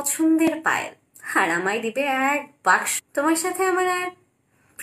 পছন্দের পায়ে আর আমায় দিবে এক বাক্স তোমার সাথে আমার আর